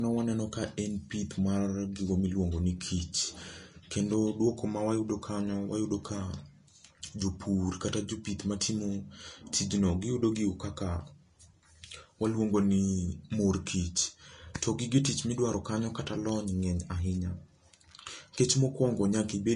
waneno kaen pith mar gigo miluongo ni kich kendo dwoko mwayudo kanyo wayudo ka jopur kata jopith matimo tijno giyudo gigo kaka waluongo ni mor kich to gige tich midwaro kanyo kata lony ngeny ahinya nikech mokwongo nyakibed